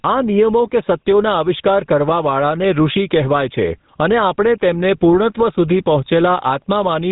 આ નિયમો કે સત્યોના આવિષ્કાર કરવાવાળાને ઋષિ કહેવાય છે અને આપણે તેમને પૂર્ણત્વ સુધી પહોંચેલા આત્મામાની